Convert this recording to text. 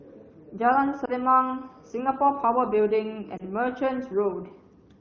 Jalan Selimang Singapore Power Building and Merchant Road